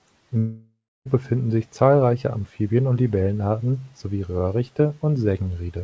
In befinden sich zahlreiche Amphibien- und Libellenarten sowie Röhrichte und Seggenriede.